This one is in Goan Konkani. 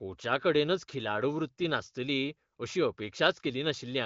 कोचाकडेनच खिलाडू वृत्ती नासतली अशी अपेक्षाच केली नाशिल्ली